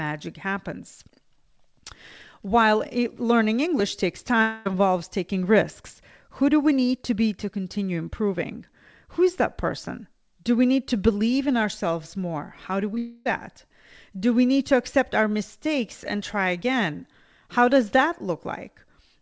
magic happens. While learning English takes time, involves taking risks. Who do we need to be to continue improving? Who is that person? Do we need to believe in ourselves more? How do we that? Do we need to accept our mistakes and try again? How does that look like?